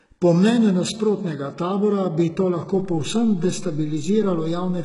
Po mnenju nasprotnega tabora bi to lahko povsem destabiliziralo javne